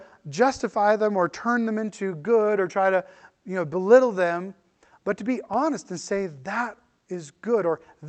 justify them or turn them into good or try to you know, belittle them, but to be honest and say, that is good or